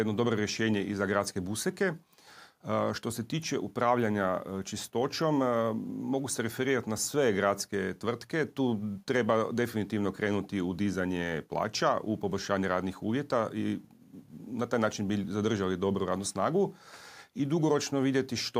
jedno dobro rješenje i za gradske buseke. E, što se tiče upravljanja e, čistoćom, e, mogu se referirati na sve gradske tvrtke. Tu treba definitivno krenuti u dizanje plaća, u poboljšanje radnih uvjeta i na taj način bi zadržali dobru radnu snagu i dugoročno vidjeti što